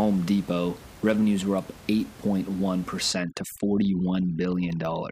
Home Depot. Revenues were up 8.1% to $41 billion.